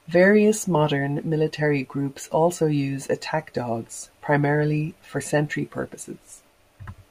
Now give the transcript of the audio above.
Various modern military groups also use attack dogs, primarily for sentry purposes.